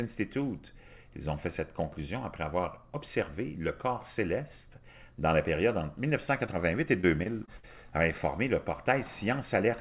Institute. Ils ont fait cette conclusion après avoir observé le corps céleste dans la période entre 1988 et 2000, a informé le portail Science